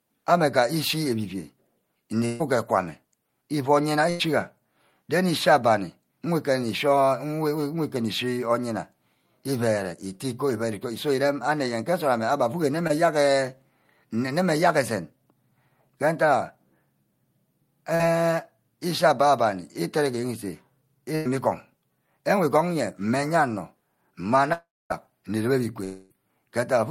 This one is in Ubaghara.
Amega ishi ke evi-vai nni ku ke egwame, ifu oyina ifugha, den ishi abani eweh kume, nwe kubo nnishi ke oyina, ivere iti ko ivere iko so irem anor ayen avu, avu nne mme ayerk esen ke ntack ha eh ishi agba-bani iket ke eyen ise, ikube igon ke wor igon nye nne ayanor, nne evack nni reme ke igwere ke ntack,